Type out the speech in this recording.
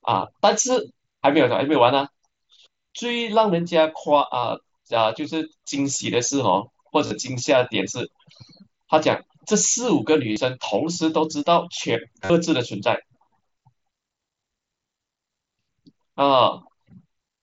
啊，但是还没有还没有完呢、最让人家夸啊啊，就是惊喜的是哦，或者惊吓的点是，他讲这四五个女生同时都知道全各自的存在啊，